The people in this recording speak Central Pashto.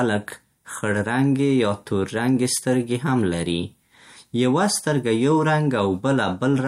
خلک خړ رنګې یا تور رنګې سترګې هم لري. یوه سترګه یو رنګ او بله بل